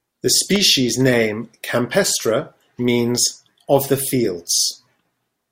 The species name "campestre" means "of the fields".